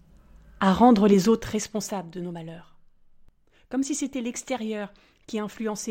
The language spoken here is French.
à rendre les autres responsables de nos malheurs. Comme si c'était l'extérieur qui influençait